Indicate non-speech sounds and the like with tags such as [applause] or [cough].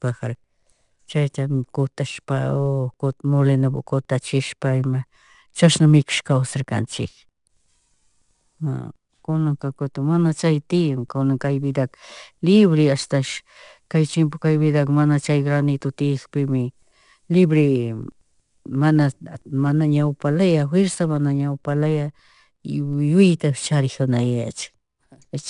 kajarka, chaytami kutashpa o [hesitation] molinopi kutashchishpa ima chasna mikushpa kawsarkanchika, ima kunanka kutin mana chay tiyan kuna kay vidaka [noise] libre ashta kay chipo kay vidaka mana chay granitu tiyakpimi. [noise] Libre mana [hesitation] mana ñawpalaya fuerza mana ñawpalaya [noise] yuyatapish charijuna yuyachik, [laughs]